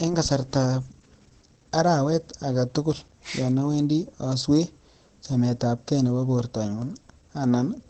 en kasartab arawet agetukul yon owendii oswee chametap gee nebo bortonyun anan